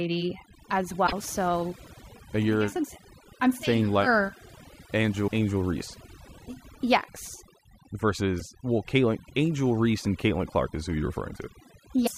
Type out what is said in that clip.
lady as well. So you're I am saying, saying like her. Angel Angel Reese. Yes. Versus well, Caitlin Angel Reese and Caitlin Clark is who you're referring to. Yes.